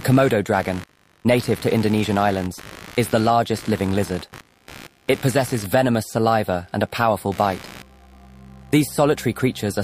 Komodo dragon, native to Indonesian islands, is the largest living lizard. It possesses venomous saliva and a powerful bite. These solitary creatures are